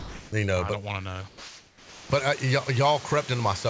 you know. I but, don't want to know. But uh, y- y'all crept into my sub-